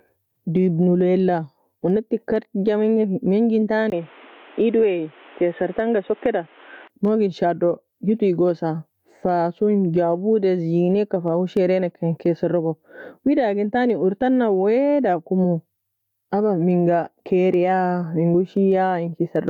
Dibb nulueal, unati karga menja fi menjintani, edd wea kaeser tanga sokeda nougen shadu ju tigosa, fa asun jabude zineka fa ushereneka, in kaesserogo, wida agintani urrtana wea dakumo, aba ming kerya? Minga ushya? In kaesserogo,